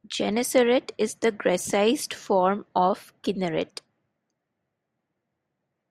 "Gennesaret" is the Grecized form of Kinneret.